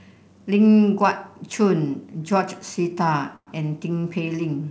Ling Geok Choon George Sita and Tin Pei Ling